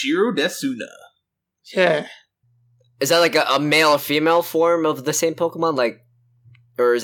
Shiro Desuna. Yeah. Is that like a, a male or female form of the same Pokemon? Like or is